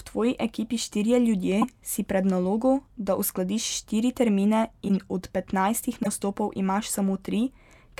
v tvoji ekipi štirje ljudje, si pred nalogo, da uskladiš štiri termine in od petnajstih nastopov imaš samo tri,